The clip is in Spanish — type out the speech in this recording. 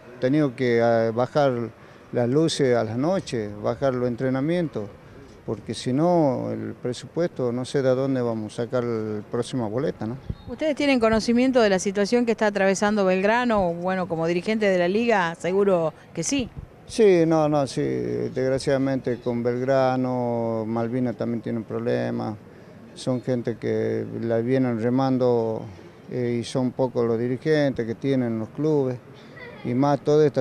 tenido que ah, bajar las luces a las noches, bajar los entrenamientos, porque si no, el presupuesto, no sé de dónde vamos a sacar la próxima boleta, ¿no? ¿Ustedes tienen conocimiento de la situación que está atravesando Belgrano? Bueno, como dirigente de la liga, seguro que sí. Sí, no, no, sí, desgraciadamente con Belgrano, Malvina también un problemas, son gente que la vienen remando eh, y son pocos los dirigentes que tienen los clubes, y más toda esta